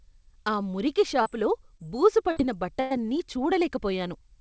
ఆ మురికి షాపులో బూజు పట్టిన బట్టలన్నీ చూడలేకపోయాను.